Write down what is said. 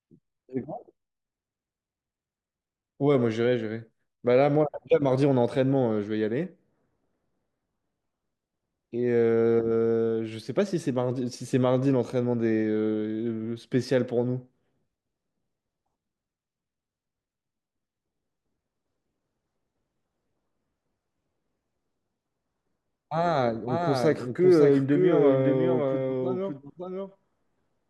C'est quand Ouais, moi j'irai, j'irai. Bah là, moi, là, mardi, on a entraînement, euh, je vais y aller. Et euh, je sais pas si c'est mardi, si c'est mardi l'entraînement des euh, spécial pour nous. Ah, on consacre que euh, une demi-heure euh, au plus de 25 heures?